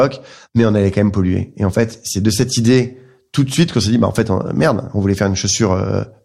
l'époque, mais on allait quand même polluer. Et en fait, c'est de cette idée tout de suite qu'on s'est dit bah en fait merde on voulait faire une chaussure